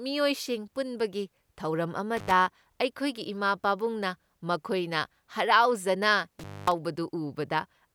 ꯃꯤꯑꯣꯏꯁꯤꯡ ꯄꯨꯟꯕꯒꯤ ꯊꯧꯔꯝ ꯑꯃꯗ ꯑꯩꯈꯣꯏꯒꯤ ꯏꯃꯥ ꯄꯥꯕꯨꯡꯅ ꯃꯈꯣꯏꯅ ꯍꯔꯥꯎꯖꯅ ꯌꯥꯎꯕꯗꯨ ꯎꯕꯗ